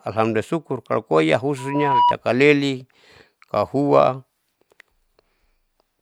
ambersukur kalopoia khususnya icakaleli kahua,